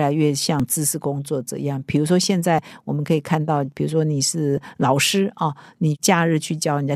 来越像知识工作者一样。比如说，现在我们可以看到，比如说你是老师啊，你假日去教人家